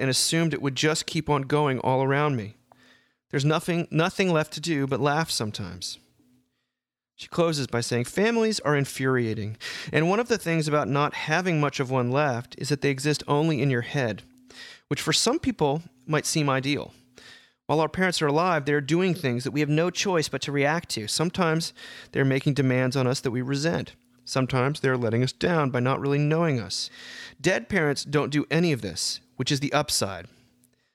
and assumed it would just keep on going all around me. There's nothing, nothing left to do but laugh sometimes. She closes by saying, Families are infuriating, and one of the things about not having much of one left is that they exist only in your head, which for some people might seem ideal. While our parents are alive, they are doing things that we have no choice but to react to. Sometimes they are making demands on us that we resent. Sometimes they are letting us down by not really knowing us. Dead parents don't do any of this, which is the upside.